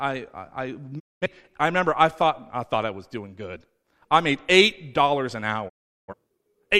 I, I made. I remember I thought I thought I was doing good. I made $8 an hour.